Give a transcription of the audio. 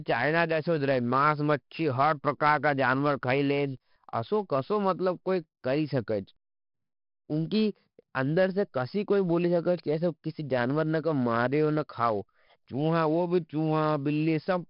चायना दैसे जरेज, मास, मच्ची, हर प्रकार का जानवर खाई लेज, असो कसो मतलब कोई करी सकेज, उनकी अंदर से कसी कोई बोली सकेज कि ऐसा किसी जानवर नहीं को मारेओ न खाओ। चूहा वो भी चूहा, बिल्ली पड़ी तुमकुन, पाश शुरू